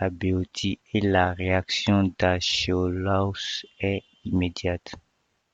en Béotie et la réaction d’Archélaos est immédiate.